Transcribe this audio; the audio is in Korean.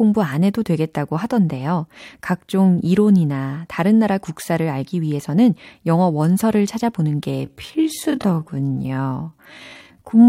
공부 안 해도 되겠다고 하던데요. 각종 이론이나 다른 나라 국사를 알기 위해서는 영어 원서를 찾아보는 게 필수더군요.